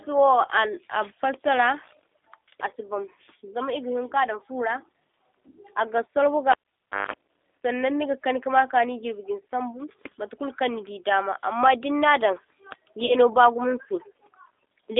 A’ciwo an am hafassara asibaŋ zama e’gahin kadaŋ fura, aga surbo sannaŋ niga kani kama ka’ni girbigin sambu mata kulukaŋ nidi dama, amma dinna daŋ yaino bagumo nisai da